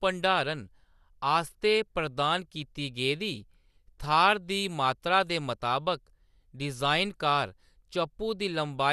भंडारण आस्तै प्रदान कीती गेदी थाह्‌‌‌र दी मात्तरा दे मताबक डिज़ाइनकार चप्पू दी लंबाई